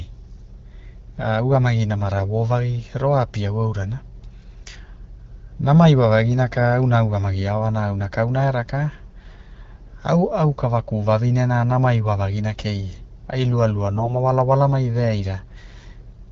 ugamagi namara wo vagi ro a ap auaurana, nama iwavagina ka auna a ugamagiaona kauna e raka, au aukavaku vavinena nama iwavagina kei, ai lualua no ma walawalamai veaira,